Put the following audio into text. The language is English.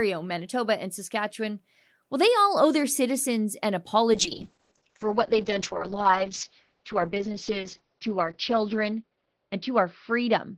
Manitoba, and Saskatchewan, well, they all owe their citizens an apology for what they've done to our lives, to our businesses, to our children, and to our freedom